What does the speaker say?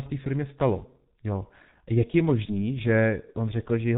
v té firmě stalo? Jo. Jak je možný, že on řekl, že jeho